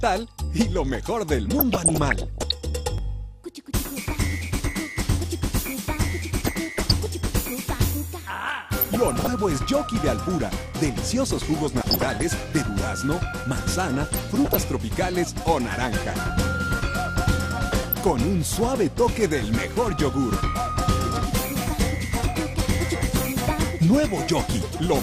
vegetal y lo mejor del mundo animal. Lo nuevo es Yoki de Alpura. Deliciosos jugos naturales de durazno, manzana, frutas tropicales o naranja. Con un suave toque del mejor yogur. Nuevo Yoki, lo